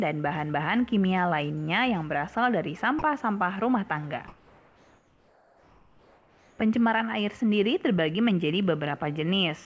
dan bahan-bahan kimia lainnya yang berasal dari sampah-sampah rumah tangga. Pencemaran air sendiri terbagi menjadi beberapa jenis,